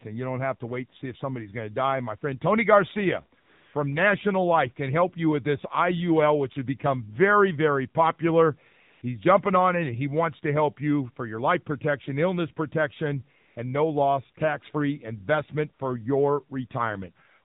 And you don't have to wait to see if somebody's going to die. My friend Tony Garcia from National Life can help you with this IUL, which has become very, very popular. He's jumping on it and he wants to help you for your life protection, illness protection, and no loss tax free investment for your retirement.